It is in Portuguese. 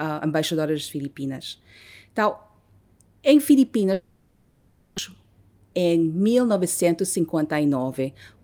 ah, embaixadora das Filipinas. Então, em Filipinas em 1959